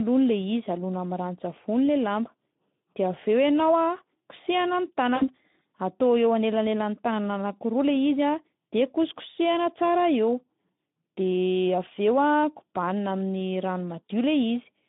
alohany le izy, alona amin'ny ranon-tsavony le lamba, de avy eo ianao a kosehana amin'ny tanana, atao eo anelanelan'ny tanana anankiroa le izy a de kosokosehana tsara eo, de avy eo a kobanina amin'ny rano madio le izy